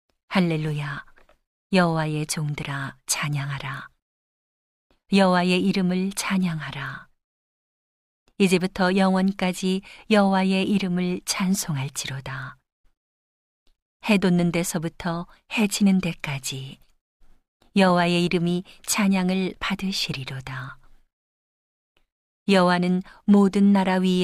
할렐루야. 여호와의 종들아 찬양하라. 여호와의 이름을 찬양하라. 이제부터 영원까지 여호와의 이름을 찬송할지로다. 해 돋는 데서부터 해 지는 데까지 여호와의 이름이 찬양을 받으시리로다. 여호와는 모든 나라 위에